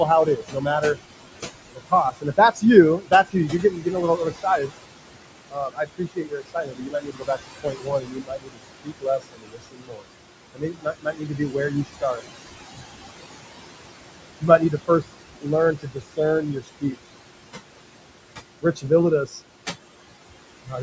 how it is, no matter the cost. And if that's you, if that's you, you're getting, getting a little, little excited. Um, I appreciate your excitement, but you might need to go back to point one and you might need to speak less and listen more. I mean, it might need to be where you start. You might need to first learn to discern your speech. Rich Villodas, uh, he's